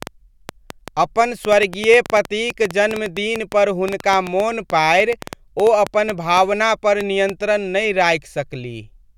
अपन स्वर्गीय पतिक जनमदिन पर हुनका मोन पाड़ि ओ अपन भावना पर नियन्त्रण नहि राखि सकलीह।